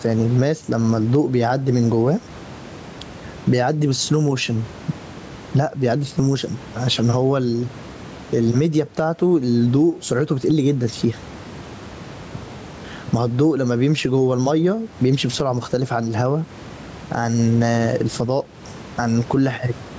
تاني الماس لما الضوء بيعدي من جواه بيعدي بالسلو موشن لا بيعدي سلو موشن عشان هو ال... الميديا بتاعته الضوء سرعته بتقل جدا فيها ما هو الضوء لما بيمشي جوه المية بيمشي بسرعة مختلفة عن الهواء عن آه، الفضاء عن كل حاجة